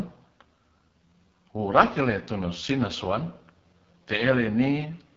wura tele tu sinaswan te eleni